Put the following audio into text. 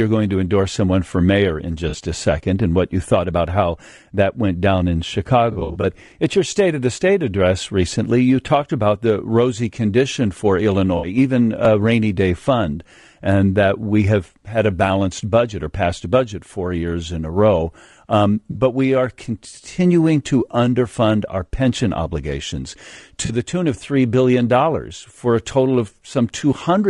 you're going to endorse someone for mayor in just a second and what you thought about how that went down in Chicago. But at your State of the State address recently, you talked about the rosy condition for Illinois, even a rainy day fund and that we have had a balanced budget or passed a budget four years in a row. Um, but we are continuing to underfund our pension obligations to the tune of $3 billion for a total of some $200